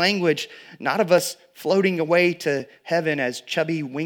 language not of us floating away to heaven as chubby